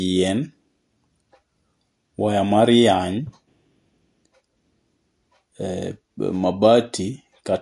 yien. Waya mar yany. Mabati kata